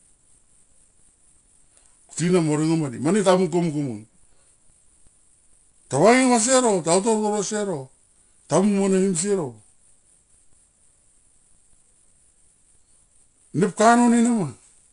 Tina mo ringo ma di mani ta mung komun komun, ta vanging va sier o ta utor toro sirer o tamung mo him sier o, nepka non ena ma